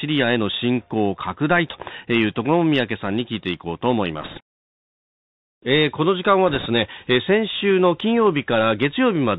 リアへの侵攻拡大というところも三宅さんに聞いていこうと思います。えー、この時間はですね、えー、先週の金曜日から月曜日ま